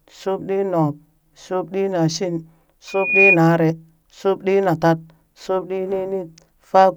shubɗinub, shubɗinashin, shubɗinaree, shubɗinatat, shubɗininit, faakwin,